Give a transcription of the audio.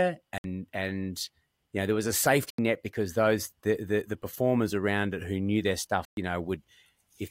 and and you know there was a safety net because those the, the, the performers around it who knew their stuff, you know, would if